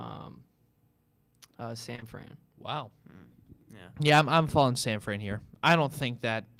Um, uh, San Fran. Wow. Hmm. Yeah. Yeah, I'm, I'm falling San Fran here. I don't think that,